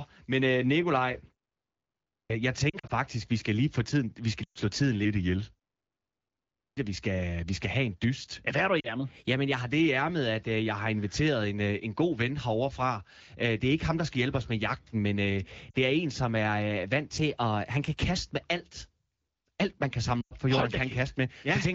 men øh, Nikolaj, øh, jeg tænker faktisk, vi skal lige få tiden, vi skal slå tiden lidt ihjel. at vi skal, vi skal have en dyst. Ja, hvad er du i ærmet? Jamen, jeg har det i ærmet, at øh, jeg har inviteret en, øh, en god ven herovre fra. Øh, det er ikke ham, der skal hjælpe os med jagten, men øh, det er en, som er øh, vant til at... Han kan kaste med alt alt, man kan samle op for jorden, kan kaste med. Ja. Så tænkte,